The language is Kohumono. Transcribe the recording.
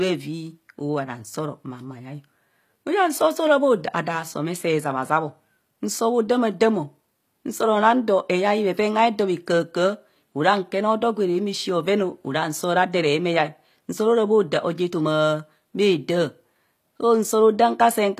arithavi oholehara nsooroma. ma yai igo. huye nsoo soo ora bhoda, adoo asom eseezab azab o. nspp odamadamo. nsoo amang doo eyai bheren aedoo bhakahakaha ara nkene odoo je keree humo echi bhoven ara nsoo re adoo rehumo eyai. nsoo ara moda oja etoma mhaa daa. so nsoo odaam kasen